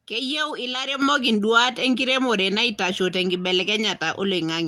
keyieu ilairemok induat enkiremore naitasho tenkibelekenyata oloingange.